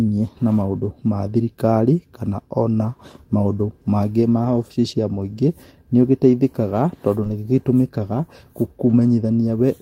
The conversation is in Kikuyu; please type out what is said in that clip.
na maũndũ ma thirikari, kana ona maũndũ mangĩ ma obici cia mũingĩ, nĩũgĩteithĩkaga, tondũ nĩ gĩgĩtũmĩkaga kũmenyithania wee